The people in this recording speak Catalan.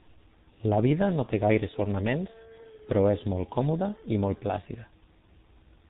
La vida no té gaires ornaments, però és molt còmoda i molt plàcida.